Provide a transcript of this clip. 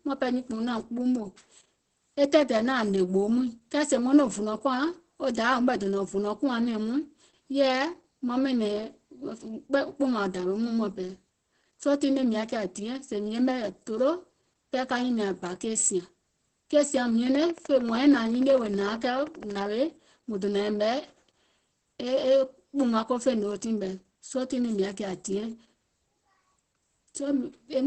miȧŋ pɛɛ nyuùnkpùuŋ naȧum kpuumò, e tɛ̀ɛ̀tɛ̀ɛ̀ naȧŋ hnè gboo muìŋ, kɛɛ sèè maŋ nɔŋ vùlɔ̀ŋ kùȧŋ, wo dayȧ hun ɓɛɛ ɓɛ̀nɛ̀ŋ vùlɔ̀ŋ kùȧŋ nɛ̀ɛ̀ŋ muìŋ maŋ kpùùmȧŋ dȧwium nyȧŋ muȧŋ pɛɛ, soo tiŋ nɔŋ mìŋ yaȧ kiȧ diɛŋ sèè mìŋ yɛmɛ̀ yɛi tòloò miȧŋ pɛɛ ka nyìnìȧŋ bȧ keì sìȧŋ, keì sìàaŋ mùŋ nyɛnɛŋ, mùŋ yȧiŋ nȧaŋ nyinie wèè nȧaŋ, kɛɛ nȧwèè mùŋ dònȧŋ yɛ̀mɛ̀ e kpùùmaŋ ko fènòo tin nɛɛ̀, soo tiŋ nɔŋ mìŋ yaȧ kiȧ diɛŋ,